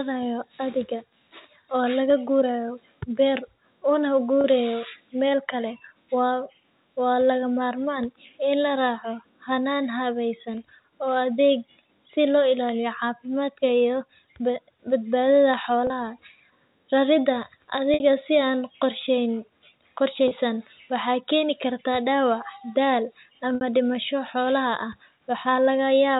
rarayo adhiga ( oo laga guurayo beer una guurayo meel kale, waa lagama maarmaan in la raaco hannaan habaysan oo degan si loo ilaaliyo caafimaadka iyo badbaadada xoolaha. Raridda adhiga si aan qorsheysnayn waxay keeni kartaa dhaawac, daal, ama dhimasho xoolaha ah, waxaana laga